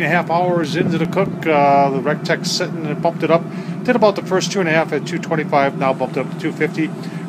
and a half hours into the cook, uh, the Rec Tec's sitting and bumped it up. Did about the first two and a half at 225. Now bumped up to 250.